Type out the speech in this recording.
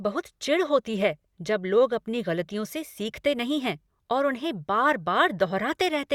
बहुत चिढ़ होती है जब लोग अपनी गलतियों से सीखते नहीं हैं और उन्हें बार बार दोहराते रहते